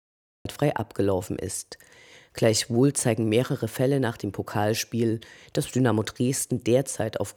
Vereins gewaltfrei abgelaufen ist. Gleichwohl zeigen mehrere Fälle nach dem Pokalspiel, dass Dynamo Dresden derzeit aufgrund